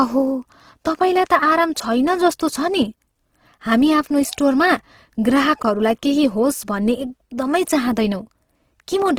अहो, तपाईँलाई त आराम छैन जस्तो छ नि। हामी आफ्नो स्टोरमा ग्राहकहरूलाई केही होस् भन्ने एकदमै चाहँदैनौँ। के म